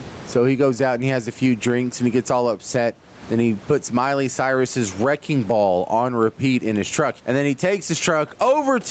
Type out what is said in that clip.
So he goes out and he has a few drinks and he gets all upset. Then he puts Miley Cyrus's wrecking ball on repeat in his truck. And then he takes his truck over